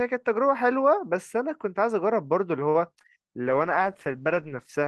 هي كانت تجربة حلوة بس أنا كنت عايز أجرب برضو اللي هو لو أنا قاعد في البلد نفسها